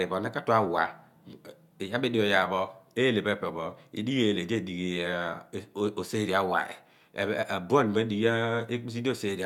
pho na ka/tue a wah iyaar pho edighi bo eelhe pho epe pho idighi eelhe di oseere awhiy. Abuan pho edighi ekpisi di oseere